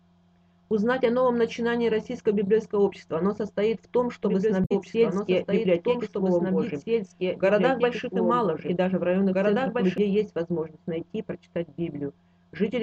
узнать о новом начинании Российского библейского общества. Оно состоит в том, чтобы снабдить сельские библиотеки Словом Божьим. В городах больших и малых, и даже в районных центрах у людей есть возможность найти и прочитать Библию. Жители